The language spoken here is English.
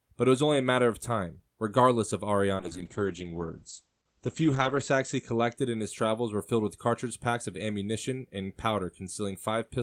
but it was only a matter of time, regardless of Aryana's encouraging words. The few haversacks he collected in his travels were filled with cartridge packs of ammunition and powder concealing five